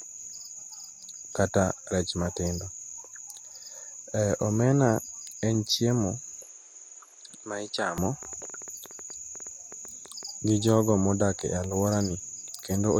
kata rech matindo. Omena en chiemo ma ichamo gi jogo ma odak e alworanai. Kendo